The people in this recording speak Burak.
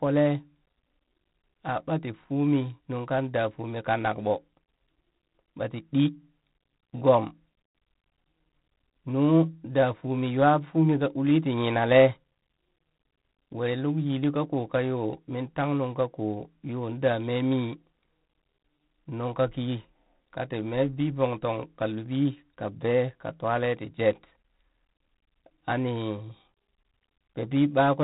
ninfoleee aɓaa ti fuumi nuŋ kang daa fuumi kanak ɓoo ɓati ɗii gom nuu daa fuumi nywa fuumi ka uli tii nyinalee were luk yili kako ka yoo min tang nuŋ ka koo yo da meemii nuŋ kakii kati mee bii vong tong ka luɓii ka bee ka twale tii jet ɓani bee bii ɓakwee